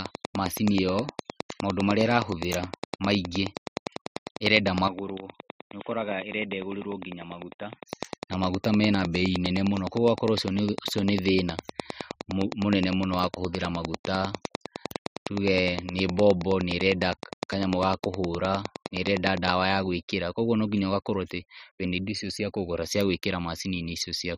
macini ĩyo maũndũ marĩa ĩrahũthĩra maingĩ, ĩrenda magũrwo na ũkoraga nginya ĩrenda igũrĩrwo nginya maguta , na maguta mena mbei nene mũno, kũguo ũgakora ũcio ũcio nĩ thĩna mũnene mũno wa kũhũthĩra maguta , tuge nĩ mbombo nĩ irenda kanyamũ gakũhũra, nĩ ĩrenda ndawa ya gwĩkĩra, kũguo no nginya ũgakorwo atĩ wĩna indo ici ciakũgũra cia gwĩkĩra macini-inĩ icio ciaku,